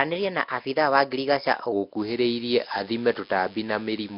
Aranĩria na abithaa wa ngirigasha ũgũkuhĩrĩirie athime tũtambi na mĩrimũ